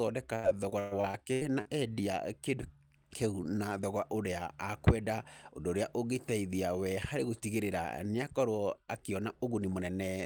gũthondeka thogora wake na endia kĩndũ kĩu na thogora ũrĩa akwenda, ũndũ ũrĩa ũngĩteithia we harĩ gũtigĩrĩra nĩ akorwo akĩona ũguni mũnene